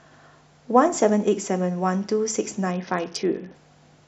one seven eight seven one two six nine five two